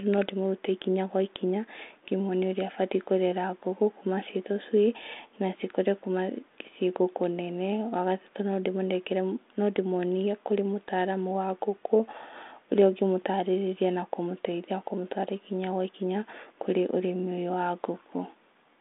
no ndĩmũrute ikinya gwa ikinya ngĩkĩmũonia ũrĩa ekũrera ngũkũ kuma ciĩ tũcui, na cikũre kuma ciĩ ngũkũ nene. Wa gatatũ no ndĩmũnengere, no ndĩmuonie kũrĩ mũtaaramu wa ngũkũ, ũrĩa ũngĩmũtarĩrĩria na kũmũteithia kũmũtaara ikinya gwa ikinya kũrĩ ũrĩmi ũyũ wa ngũkũ.